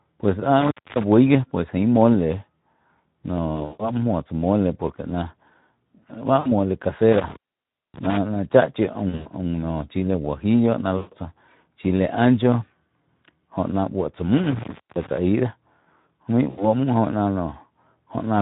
pues áh buih gi pues ain mole noh bá muo, muoh tsá mole por que náh báh mole casera náh-náh cháh chíu aum-aum no chile guajillo náh tsáh chile ancho jóh náh buo tsá mühh aíh do main buoh müh jó náh noh